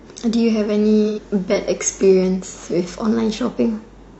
do you have any bad experience with online shopping